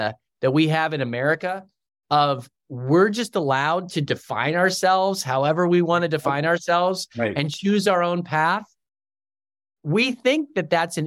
that we have in America of we're just allowed to define ourselves however we want to define ourselves right. and choose our own path we think that that's an